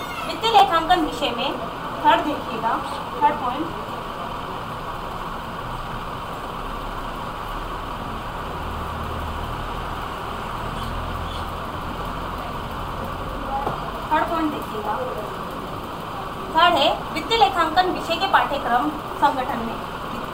वित्तीय लेखांकन विषय में थर्ड देखिएगा थर्ड पॉइंट धर्म संगठन में वित्तीय